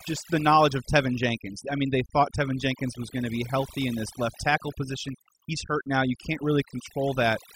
just the knowledge of Teven Jenkins? I mean, they thought Teven Jenkins was going to be healthy in this left tackle position. He's hurt now. You can't really control that.